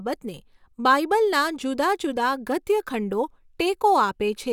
બાબતને બાઇબલના જુદા જુદા ગદ્યખંડો ટેકો આપે છે.